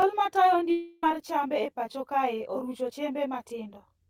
matayo ndiko mar chambe e pacho kae orucho chembe matindo